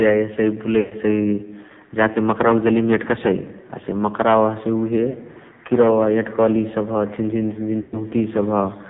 उणियाइ हसइ बुलइ हसइ जाके मकरावका जलियमा एटकसइ । हसे मकरावका हसे उहे किरवा एटकली सबह झिनझिनी झिनझिनी चिहुटिय सबह